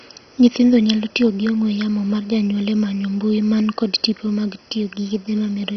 Nyithindo nyalo tiyo gi ong'we yamo mar janyuol e manyo mbui man kod tipo mag tiyo gi yedhe ma mero